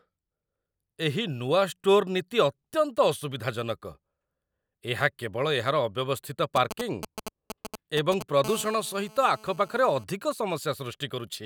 ଏହି ନୂଆ ଷ୍ଟୋର୍‌ ନୀତି ଅତ୍ୟନ୍ତ ଅସୁବିଧାଜନକ। ଏହା କେବଳ ଏହାର ଅବ୍ୟବସ୍ଥିତ ପାର୍କିଂ ଏବଂ ପ୍ରଦୂଷଣ ସହିତ ଆଖପାଖରେ ଅଧିକ ସମସ୍ୟା ସୃଷ୍ଟି କରୁଛି